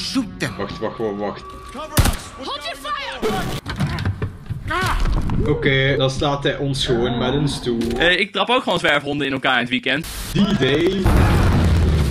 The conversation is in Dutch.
shoot them. Wacht, wacht, wacht, wacht. Cover Hold your fire! Oké, dan staat hij ons gewoon met een stoel. Eh, ik trap ook gewoon zwerfhonden in elkaar in het weekend. D-Day.